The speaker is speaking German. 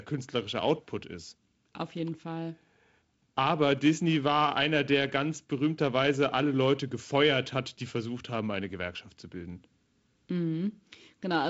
künstlerische Output ist. Auf jeden Fall. Aber Disney war einer, der ganz berühmterweise alle Leute gefeuert hat, die versucht haben, eine Gewerkschaft zu bilden. Mhm. Genau,